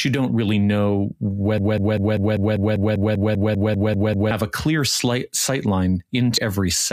you don't really know whether have a clear slight sight line into every